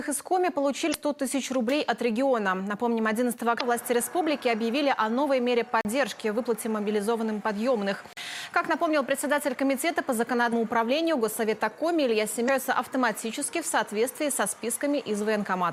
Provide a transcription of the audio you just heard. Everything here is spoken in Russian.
из Коми получили 100 тысяч рублей от региона. Напомним, 11 октября власти республики объявили о новой мере поддержки выплате мобилизованным подъемных. Как напомнил председатель комитета по законодательству самоуправлению Госсовета Коми Илья Семяшкин, назначаются автоматически в соответствии со списками из военкоматов.